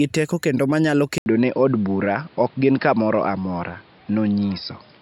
teko kendo manyalo kedo ne od bur, ok gin kamoro amora," nonyiso.